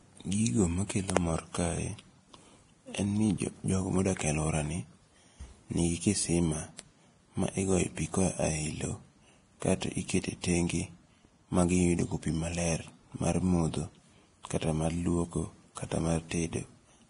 Gigo makelomor kae, en ni jogo ma odakie aluorani, nigi kisima ma igoye pi koyae e yi lo kaeto ikete tenge ma iyudogo pi maler mar motho, kata mar luoko, kata mar tedo